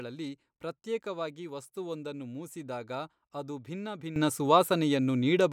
ಪ್ರತ್ಯೇಕವಾಗಿ ವಸ್ತುವೊಂದನ್ನು ಮೂಸಿದಾಗ ಅದು ಭಿನ್ನ ಭಿನ್ನ ಸುವಾಸನೆಯನ್ನು